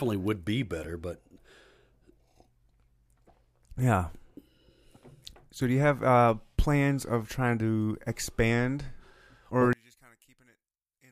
definitely would be better, but yeah. So do you have uh, plans of trying to expand, or are you just kind of keeping it